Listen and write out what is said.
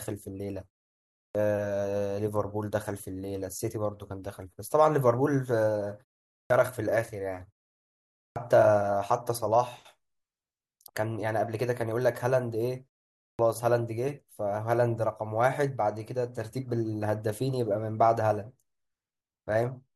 داخل في الليلة آه ليفربول دخل في الليلة السيتي برضو كان دخل بس طبعا ليفربول آه شرخ في الآخر يعني حتى حتى صلاح كان يعني قبل كده كان يقول لك هالاند إيه خلاص هالاند جه فهالاند رقم واحد بعد كده ترتيب الهدافين يبقى من بعد هالاند فاهم